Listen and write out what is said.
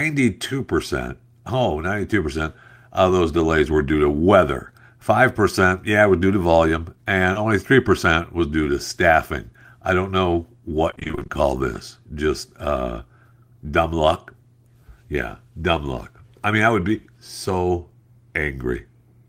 92%, oh, 92% of those delays were due to weather. 5%, yeah, was due to volume. And only 3% was due to staffing. I don't know what you would call this. Just uh, dumb luck? Yeah, dumb luck. I mean, I would be so angry.